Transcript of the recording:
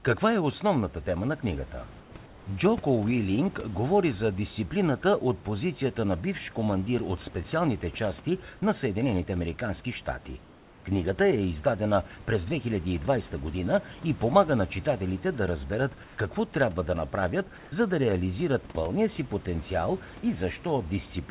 Каква е основната тема на книгата? Джоко Уилинг говори за дисциплината от позицията на бивш командир от специалните части на Съединените Американски щати. Книгата е издадена през 2020 година и помага на читателите да разберат какво трябва да направят, за да реализират пълния си потенциал и защо дисциплината